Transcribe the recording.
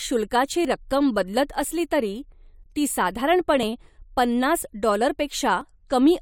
शुल्काची रक्कम बदलत असली तरी, ती साधारणपणे पन्नास डॉलर पेक्षा कमी